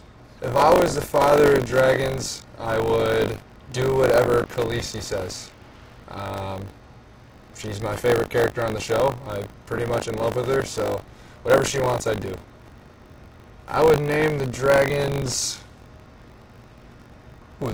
If I was the father of dragons, I would do whatever Khaleesi says. Um, she's my favorite character on the show. I'm pretty much in love with her, so whatever she wants, I'd do. I would name the dragons. Ooh,